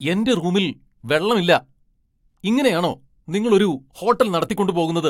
എന്റെ റൂമിൽ വെള്ളമില്ല! ഇങ്ങനെയാണോ നിങ്ങൾ ഒരു ഹോട്ടൽ നടത്തിക്കൊണ്ടു പോകുന്നത്